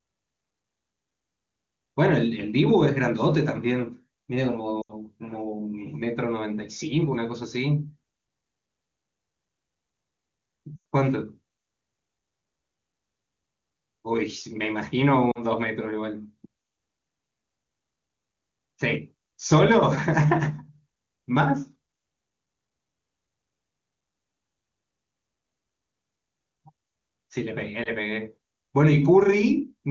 Bueno, el, el Dibu es grandote también. Mide como, como un metro noventa y cinco, una cosa así. ¿Cuánto? Uy, me imagino un dos metros igual. Sí. ¿Solo? ¿Más? Sí, le pegué, le pegué. Bueno, y Curry